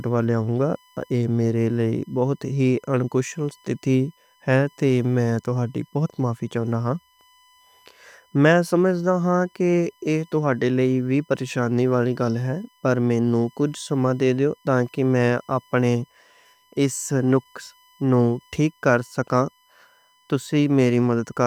بٹوا لے آں گا، کچھ سمے دے او تاں کہ میں اپنی اس غلطی نوں ٹھیک کر سکاں۔ تسی میری مدد کر